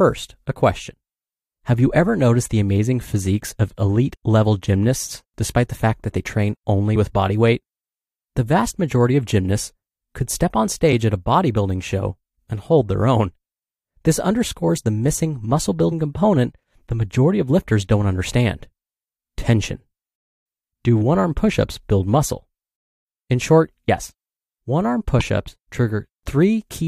first, a question. Have you ever noticed the amazing physiques of elite level gymnasts, despite the fact that they train only with body weight? The vast majority of gymnasts could step on stage at a bodybuilding show and hold their own. This underscores the missing muscle building component the majority of lifters don't understand tension. Do one arm push ups build muscle? In short, yes. One arm push ups trigger three key